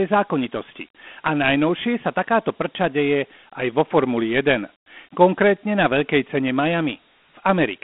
zákonitosti. A najnovšie sa takáto prča deje aj vo Formuli 1, konkrétne na veľkej cene Miami v Amerike.